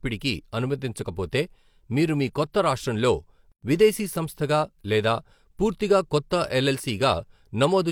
మార్పిడికి అనుమతించకపోతే, మీరు మీ కొత్త రాష్ట్రంలో విదేశీ సంస్థగా లేదా పూర్తిగా కొత్త ఎల్ఎల్సీగా నమోదు